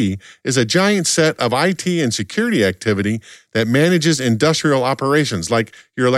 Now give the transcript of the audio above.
is a giant set of IT and security activity that manages industrial operations, like your